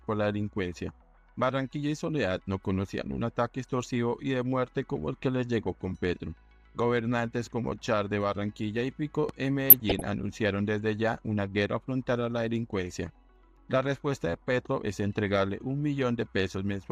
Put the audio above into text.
por la delincuencia. Barranquilla y Soledad no conocían un ataque extorsivo y de muerte como el que les llegó con Petro. Gobernantes como Char de Barranquilla y Pico en Medellín anunciaron desde ya una guerra frontal a la delincuencia. La respuesta de Petro es entregarle un millón de pesos